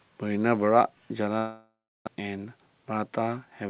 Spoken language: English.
Marina Barrage Jalan and Maranta